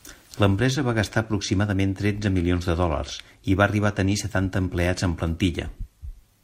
L'empresa va gastar aproximadament tretze milions de dòlars i va arribar a tenir setanta empleats en plantilla.